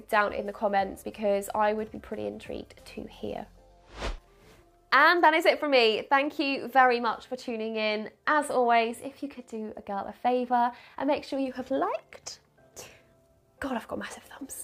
down in the comments because I would be pretty intrigued to hear. And that is it from me. Thank you very much for tuning in. As always, if you could do a girl a favour and make sure you have liked. God, I've got massive thumbs.